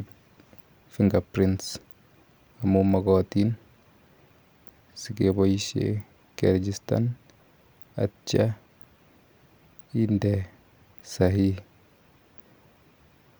fingerprits amu makatin asikepaishe kerejistan atia inde sahihi.